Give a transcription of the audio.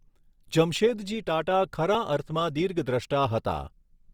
જમશેદજી ટાટા ખરા અર્થમાં દીર્ઘદૃષ્ટા હતા.